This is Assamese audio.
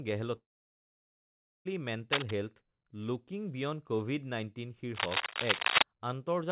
গেহলটে mental health looking beyond Covid ১৯ শীৰ্ষক এক